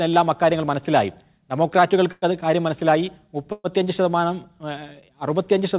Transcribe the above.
അക്കാര്യങ്ങൾ മനസ്സിലായി ഡെമോക്രാറ്റുകൾക്ക് അത് കാര്യം മനസ്സിലായി മുപ്പത്തിയഞ്ച് ശതമാനം അറുപത്തിയഞ്ച്